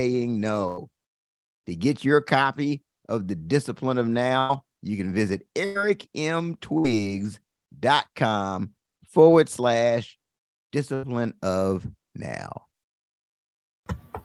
saying no. To get your copy of The Discipline of Now, you can visit ericmtwiggs.com forward slash discipline of now.